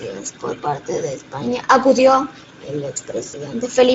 Por parte de España acudió el expresidente Felipe